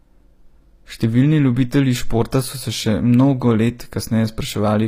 Številni ljubitelji športa so se še mnogo let kasneje spraševali,